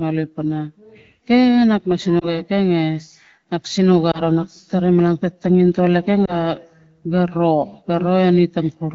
nolipana kengnap lo sinuk ekeng e ga sinuk aro taraim manang ta tangintol ekeng garo ro enitang